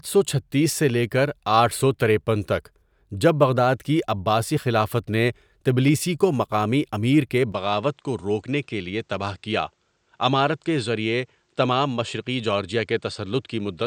سو چھتیس سے لے کر آٹھ سو ترپین تک ، جب بغداد کی عباسی خلافت نے تبلیسی کو مقامی امیر کے بغاوت کو روکنے کے لئے تباہ کیا ، امارت کے ذریعہ تمام مشرقی جارجیا کے تسلط کی مدت